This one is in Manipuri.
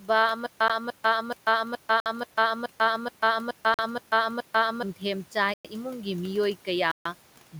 ꯑꯃꯁꯨꯡ ꯅꯤꯡꯊꯦꯝꯆꯥ ꯏꯃꯨꯡꯒꯤ ꯃꯤꯑꯣꯏ ꯀꯌꯥ